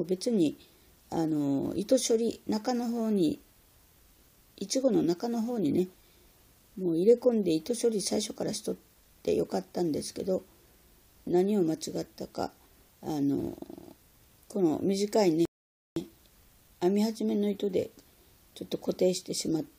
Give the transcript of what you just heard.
う別にあの糸処理中の方にいちごの中の方にねもう入れ込んで糸処理最初からしとってよかったんですけど何を間違ったかあのこの短いね編み始めの糸でちょっと固定してしまっ